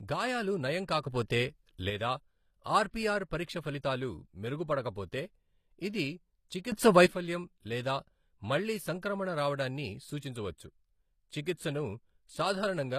గాయాలు నయం కాకపోతే, లేదా ఆర్పిఆర్ పరీక్ష ఫలితాలు మెరుగుపడకపోతే, ఇది చికిత్స వైఫల్యం లేదా మళ్ళీ సంక్రమణ రావడాన్ని సూచించవచ్చు, చికిత్సను సాధారణంగా